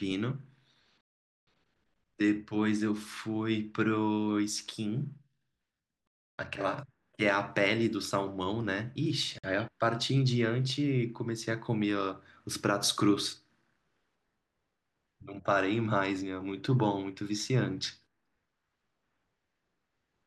pepino. Depois eu fui pro skin. Aquela que é a pele do salmão, né? Ixi, aí a partir em diante comecei a comer ó, os pratos crus. Não parei mais, meu. Muito bom, muito viciante.